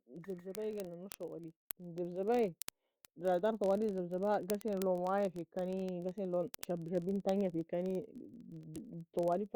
ذبذبة iaginanog shogoli. In ذبذبة رادار twali ذبذبة ghasieon waiyafikani, ghasie lon shabi shabin tagnafikani, dd twali